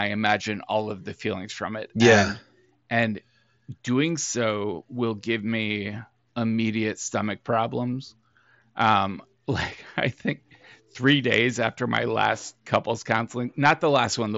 I imagine all of the feelings from it. Yeah, and, and doing so will give me immediate stomach problems. Um, like I think three days after my last couples counseling, not the last one, the